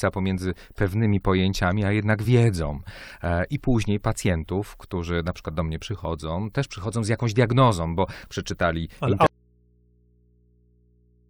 pomiędzy pewnymi pojęciami, a jednak wiedzą. E, I później pacjentów, którzy na przykład do mnie przychodzą, też przychodzą z jakąś diagnozą, bo przeczytali Ale internecie.